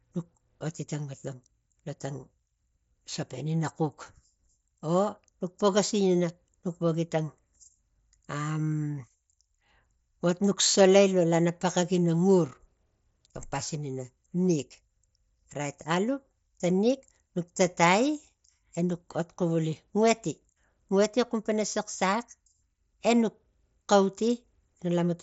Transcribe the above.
nuk otitang otong lo tang sopen ina xuk o nuk pokosi ina nuk voki tang am m- m ot nuk salai lo lana poxak ina ngur ga pasin ina nik orait aiu ta nik nuk tatai enuk ot xuvili nguati nguati xumpana saxsax enuk cauti e lamatuki